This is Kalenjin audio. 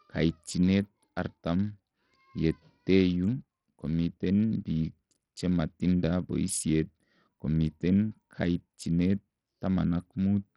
kaitchinet 40 yuteyu komiten biik chematinda boisiet komiten kaitchinet 15